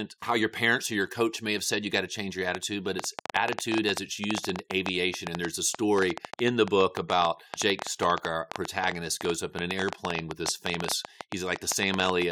how your parents or your coach may have said you got to change your attitude, but it's attitude as it's used in aviation. And there's a story in the book about Jake Stark, our protagonist, goes up in an airplane with this famous, he's like the Sam Elliott